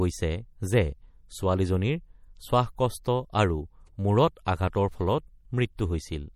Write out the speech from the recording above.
গৈছে যে ছোৱালীজনীৰ শ্বাসকষ্ট আৰু মূৰত আঘাতৰ ফলত মৃত্যু হৈছিল।